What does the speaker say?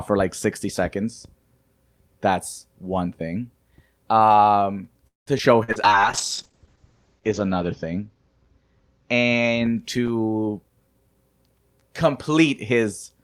for like 60 seconds. That's one thing. Um, to show his ass is another thing. And to complete his